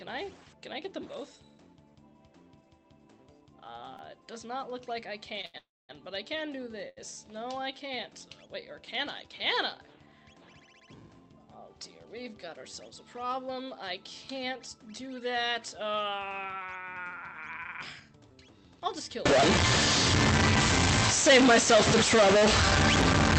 can I? Can I get them both? Uh, does not look like I can, but I can do this. No, I can't. wait, or can I? Can I? Oh dear, we've got ourselves a problem. I can't do that. Uh... I'll just kill one. Save myself the trouble.